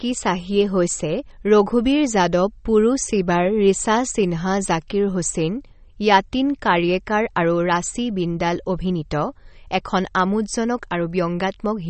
চাহিয়ে' হৈছে ৰঘূবীৰ যাদৱ, পুৰু চিবাৰ, ৰিছা সিন্হা. জাকিৰ হুছেইন, য়াটিন কাৰ্য়েকাৰ আৰু ৰাশী বিন্দাল অভিনীত এখন আমোদজনক আৰু ব্যংগাত্মক